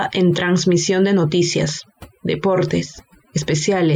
en transmisión de noticias, deportes, especiales,